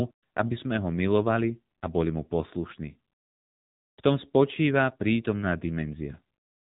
aby sme ho milovali a boli mu poslušní. V tom spočíva prítomná dimenzia.